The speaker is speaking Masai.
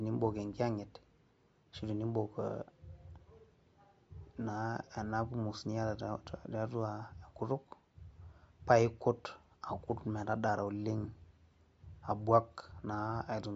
ibok enkiyang'etashu enibok naa enapumus niata tiatua enkutuk. paa ikut akut metadara oleng, akut